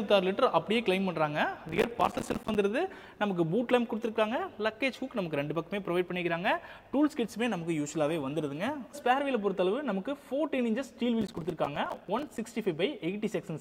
அறுபத்தாறு லிட்டர் அப்படியே கிளைம் பண்ணுறாங்க ரியர் பார்சல் செல்ஃப் வந்துடுது நமக்கு பூட் லேம்ப் கொடுத்துருக்காங்க லக்கேஜ் ஹூக் நமக்கு ரெண்டு பக்கமே ப்ரொவைட் பண்ணிக்கிறாங்க டூல்ஸ் கிட்ஸுமே நமக்கு யூஸ்வலாகவே வந்துடுதுங்க ஸ்பேர் வீலை பொறுத்தளவு நமக்கு ஃபோர்டீன் இன்ச்சஸ் ஸ்டீல் வீல்ஸ் கொடுத்துருக்காங்க one sixty five by eighty செக்ஷன்ஸுங்க